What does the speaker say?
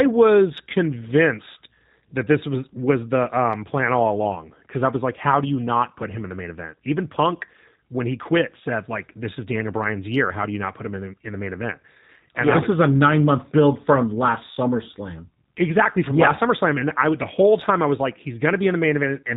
was convinced that this was was the um, plan all along because I was like, how do you not put him in the main event? Even Punk, when he quit, said like, this is Daniel Bryan's year. How do you not put him in the, in the main event? And yeah, this is a nine month build from last SummerSlam. Exactly from yeah. last SummerSlam, and I would the whole time I was like, he's gonna be in the main event, and